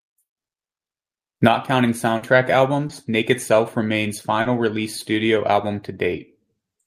Not counting soundtrack albums, "NakedSelf" remains final released studio album to date.